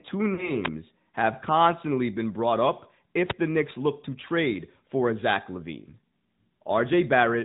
two names have constantly been brought up if the Knicks look to trade for a Zach LaVine RJ Barrett